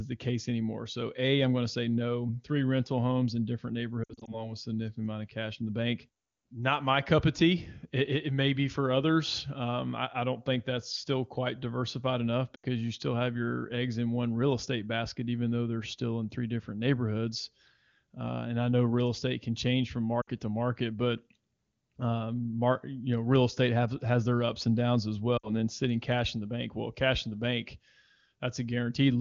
the case anymore. So a I'm going to say no. Three rental homes in different neighborhoods, along with significant amount of cash in the bank not my cup of tea. It, it may be for others. Um, I, I, don't think that's still quite diversified enough because you still have your eggs in one real estate basket, even though they're still in three different neighborhoods. Uh, and I know real estate can change from market to market, but um, mar- you know, real estate have, has their ups and downs as well. And then sitting cash in the bank. Well, cash in the bank, that's a guaranteed